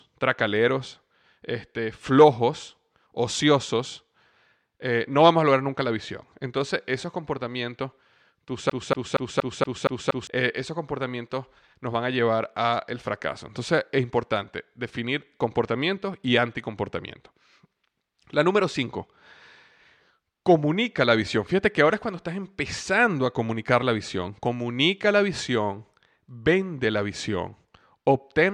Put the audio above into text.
tracaleros, este, flojos, ociosos, eh, no vamos a lograr nunca la visión. Entonces, esos comportamientos, tú sabes, eh, esos comportamientos nos van a llevar al fracaso. Entonces, es importante definir comportamientos y anticomportamientos. La número cinco, comunica la visión. Fíjate que ahora es cuando estás empezando a comunicar la visión. Comunica la visión, vende la visión, obtén